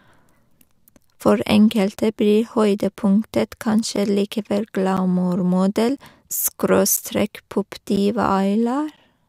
For enkelte blir høydepunktet kanskje likevel glamourmodell- skråstrek- popdiva Aylar.